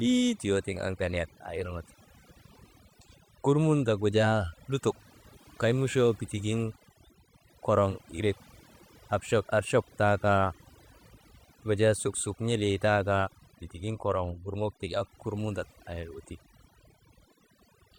lolii toyoo tiŋ an ganiyak irnu ti, kurmundak gu jaa lutok kay muchoo bitigin koroŋ irek abchok abchok taa kaa, wujaa suksuk n̰ilii taa kaa bitigin koroŋ urŋok tik an kurmundak irgu ti,